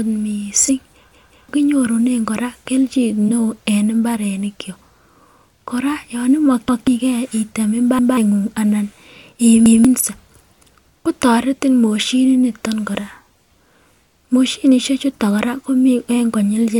missing ako kinyorunen Koraa keljin neo en imbarenik chok, Koraa yon imokinigee item imbarenguny anan iminse kotoreti moshinit niton Koraa. Moshinishek chuton Koraa komii en kongik